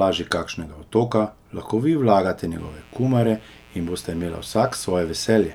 plaži kakšnega otoka, lahko vi vlagate njegove kumare in bosta imela vsak svoje veselje!